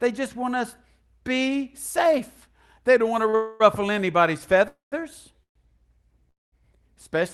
they just want us be safe. They don't want to ruffle anybody's feathers, especially